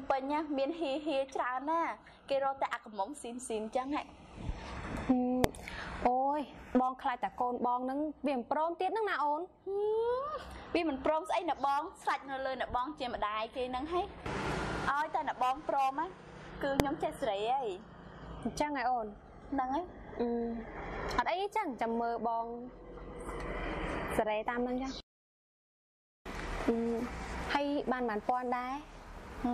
ពេញណាមានហៀហៀច្រើនណាគេរកតែអាកំងស៊ីនស៊ីនចឹងហ៎អូយបងខ្លាចតាកូនបងនឹងវាមិនព្រមទៀតហ្នឹងណាអូនវាមិនព្រមស្អីណាបងស្រាច់នៅលើណាបង ជាម្ដាយគេហ្នឹងហីឲ្យតែណាបងព្រមណាគឺខ្ញុំចេះស្រីហីអញ្ចឹងហ៎អូនហ្នឹងហីអត់អីអញ្ចឹងចាំមើលបងសេរីតាមហ្នឹងចាហើយបានបានពាន់ដែរក